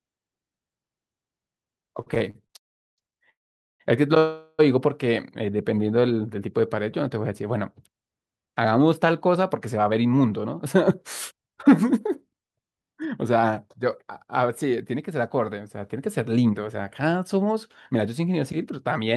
Ok, es que lo digo porque eh, dependiendo del, del tipo de pared, yo no te voy a decir, bueno, hagamos tal cosa porque se va a ver inmundo, ¿no? O sea, yo, a, a- sí, tiene que ser acorde, o sea, tiene que ser lindo. O sea, acá somos, mira, yo soy ingeniero civil, pero también